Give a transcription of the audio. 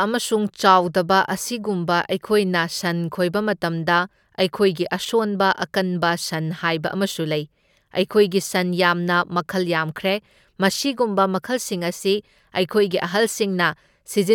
ꯑꯃꯁꯨꯡ ꯆꯥꯎꯗꯕ ꯑꯁꯤꯒꯨꯝꯕ ꯑꯩꯈꯣꯏꯅ ꯁꯟ ꯈꯣꯏꯕ ꯃꯇꯝꯗ ꯑꯩꯈꯣꯏꯒꯤ ꯑꯁꯣꯟꯕ ꯑꯀꯟꯕ ꯁꯟ ꯍꯥꯏꯕ ꯑꯃꯁꯨ ꯂꯩ, ꯑꯩꯈꯣꯏꯒꯤ ꯁꯟ ꯌꯥꯝꯅ ꯃꯈꯜ ꯌꯥꯝꯈ꯭ꯔꯦ, ꯃꯁꯤꯒꯨꯝꯕ ꯃꯈꯜꯁꯤꯡ ꯑꯁꯤ ꯑꯩꯈꯣꯏꯒꯤ ꯑꯍꯜꯁꯤꯡꯅ